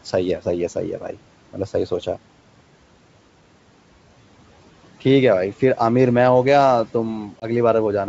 सही है सही है सही है भाई मतलब सही सोचा ठीक है भाई फिर आमिर मैं हो गया तुम अगली बार हो जाना